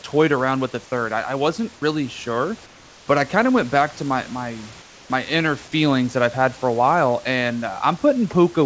toyed around with the third. I, I wasn't really sure, but I kind of went back to my my my inner feelings that I've had for a while, and uh, I'm putting Pooka